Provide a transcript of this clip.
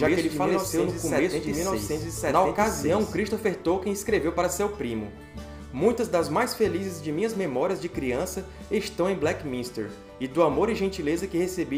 já que ele faleceu no começo de 1976. Na ocasião, Christopher Tolkien escreveu para seu primo: Muitas das mais felizes de minhas memórias de criança estão em Blackminster e do amor e gentileza que recebi